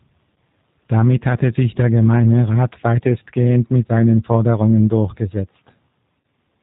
Damit hatte sich der Gemeine Rat weitestgehend mit seinen Forderungen durchgesetzt.